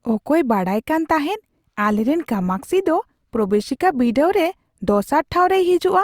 ᱚᱠᱚᱭ ᱵᱟᱰᱟᱭᱠᱟᱱ ᱛᱟᱦᱮᱸᱫ ᱟᱞᱮᱨᱮᱱ ᱠᱟᱢᱟᱠᱥᱷᱤ ᱫᱚ ᱯᱨᱚᱵᱮᱥᱤᱠᱟ ᱵᱤᱰᱟᱹᱣ ᱨᱮ ᱫᱚᱥᱟᱨ ᱴᱷᱟᱣ ᱨᱮᱭ ᱦᱤᱡᱩᱜᱼᱟ